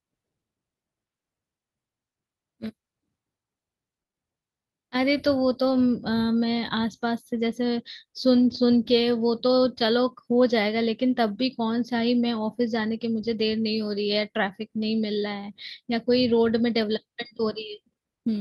अरे तो वो तो म, अ, मैं आसपास से जैसे सुन सुन के वो तो चलो हो जाएगा लेकिन तब भी कौन सा ही मैं ऑफिस जाने के मुझे देर नहीं हो रही है ट्रैफिक नहीं मिल रहा है या कोई रोड में डेवलपमेंट हो रही है